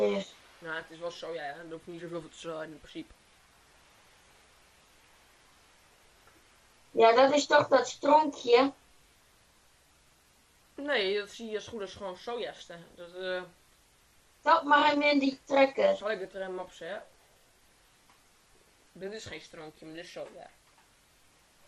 eh, is. Nou, het is wel zo, ja, er hoeft niet zoveel te zaaien in principe. Ja, dat is toch dat stronkje? Nee, dat zie je als goed als gewoon soja Dat, uh... Eh, dat maar hem in die trekken. Zal ik het er hem op zetten? Dit is geen stronkje, maar dit is soja.